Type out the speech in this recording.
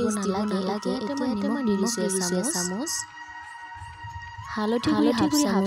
paste দিব নালাগে এতিয়া ইয়াতে মই নিমখ দি দিছোঁ এচামুচ হালধি গুড়ি হাফ